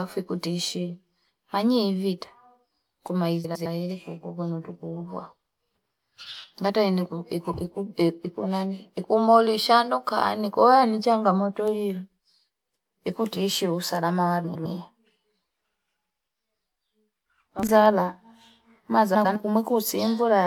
lafi kutishi. Hanyi evita kuma izilahiri kukubwa nutukubwa. Ngata iniku, iniku, iniku nani? Ikumolishando kani kuhuani janga motoyi. Ikutishi usalama wa duni. Mzala, mzala kumiku simbula